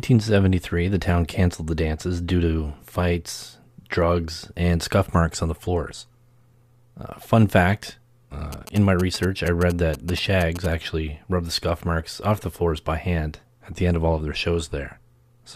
1973, the town canceled the dances due to fights, drugs, and scuff marks on the floors. Uh, fun fact uh, in my research, I read that the Shaggs actually rubbed the scuff marks off the floors by hand at the end of all of their shows there